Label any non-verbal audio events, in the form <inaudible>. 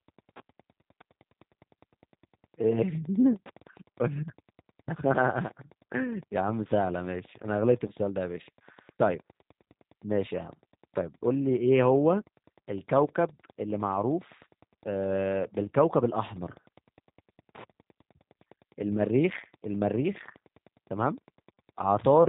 ايه <laughs> <laughs> يا عم سهلة ماشي انا غلطت في السؤال ده يا باشا طيب ماشي يا عم طيب قول لي ايه هو الكوكب اللي معروف آه بالكوكب الاحمر المريخ المريخ تمام عطارد